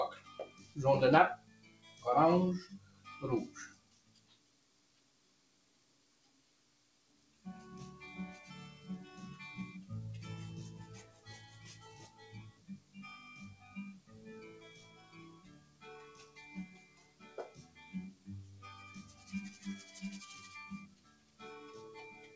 donat